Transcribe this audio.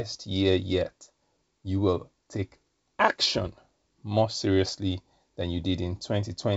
best year yet, you will take action more seriously than you did in 2020